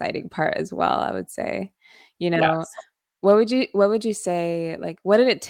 exciting part as well, I would say. You know. Yes. What would you what would you say like what did it